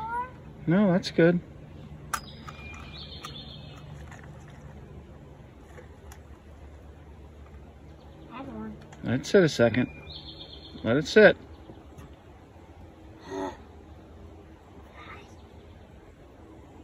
far? No, that's good. Let it sit a second. Let it sit.